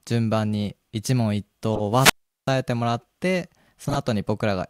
順番に一問一答えてもらってその後に僕らが